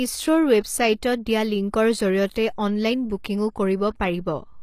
ইছৰ'ৰ ৱেৱছাইটত দিয়া লিংকৰ জৰিয়তে অনলাইন বুকিঙো কৰিব পাৰিব।